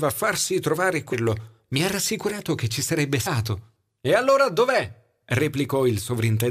farsi trovare qui, Marcello. Mi ha rassicurato che ci sarebbe stato. E allora dov'è? replicò il sovrintendente